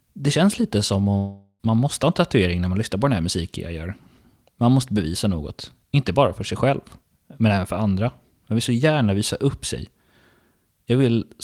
Det känns lite som om man måste ha en tatuering när man lyssnar på den här musiken jag gör. Man måste bevisa något. Inte bara för sig själv, men även för andra. Man vill så gärna visa upp sig. Jag vill